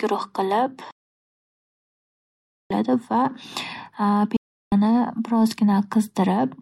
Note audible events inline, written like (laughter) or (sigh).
Kuri kukuni, zira va masalliqlarni aralashtirib, o'ttiz soniya yoki bir daqiqa davomida (hesitation) ularni aralashtirish kerak. Undan tashqari suyuq masalliqlarni ham qo'shsak bo'ladi. Misol uchun, pamidor pastasini qo'shsak bo'ladi yoki kokos sutini yoki bulonni qo'shib aralashtirishimiz kerak. Sousni yumshoq qaynatishi-qaynatib olishimiz kerak